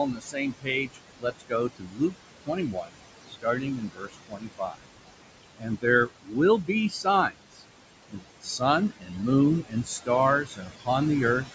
on the same page, let's go to Luke 21, starting in verse 25. And there will be signs in sun and moon and stars, and upon the earth,